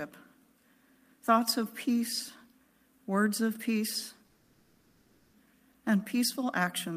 Thoughts of peace, words of peace, and peaceful actions fill my day.